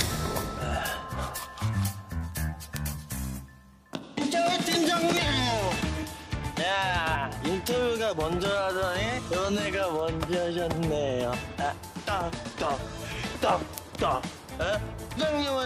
진짜요, 팀장님! 먼저 하더니 연애가 먼저 하셨네요. 아, 딱딱딱딱. 소장님한테는